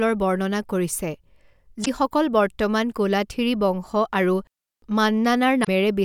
বৰ্ণনা কৰিছে যিসকল বৰ্তমান কোলাথিৰী বংশ আৰু মন্নানাৰ নামেৰে